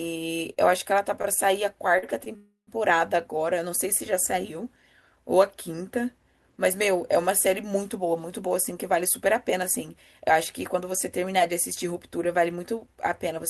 E eu acho que ela tá pra sair a quarta temporada agora. Eu não sei se já saiu ou a quinta. Mas, meu, é uma série muito boa, muito boa, assim, que vale super a pena, assim. Eu acho que quando você terminar de assistir Ruptura, vale muito a pena